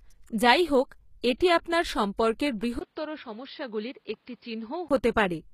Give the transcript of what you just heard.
যাইহোক, এটি আপনার সম্পর্কের বৃহত্তর সমস্যাগুলির একটি চিহ্নও হতে পারে।